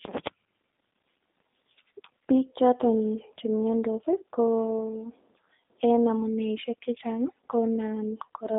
Biik choton chemyondos ko en amuneishek chechang' ko nan korot